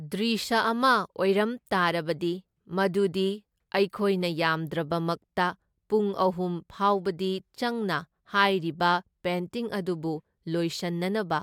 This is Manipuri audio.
ꯗ꯭ꯔꯤꯁꯥ ꯑꯃ ꯑꯣꯔꯝꯇꯥꯔꯕꯗꯤ ꯃꯗꯨꯗꯤ ꯑꯩꯈꯣꯏꯅ ꯌꯥꯝꯗ꯭ꯔꯕꯃꯛꯇ ꯄꯨꯡ ꯑꯍꯨꯝ ꯐꯥꯎꯕꯗꯤ ꯆꯪꯅ ꯍꯥꯏꯔꯤꯕ ꯄꯦꯟꯇꯤꯡ ꯑꯗꯨꯕꯨ ꯂꯣꯏꯁꯟꯅꯅꯕ